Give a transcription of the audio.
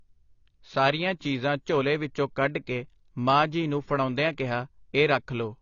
ਸਾਰੀਆਂ ਚੀਜ਼ਾਂ ਝੋਲੇ ਵਿੱਚੋਂ ਕੱਢ ਕੇ ਮਾਂ ਜੀ ਨੂੰ ਫੜਾਉਂਦਿਆਂ ਕਿਹਾ, ਇਹ ਰੱਖ ਲੋ.